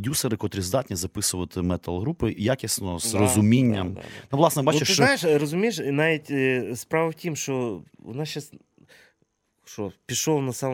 котрі здатні записувати метал-групи якісно з да, розумінням. Ну, власне, бачиш, ну, ти що... знаєш, розумієш, навіть е, справа в тім, що у нас зараз. Що пішов на